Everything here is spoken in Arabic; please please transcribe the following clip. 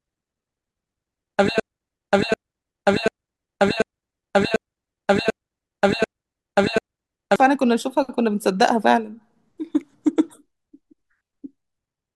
قبل ما فعلا كنا نشوفها كنا بنصدقها فعلا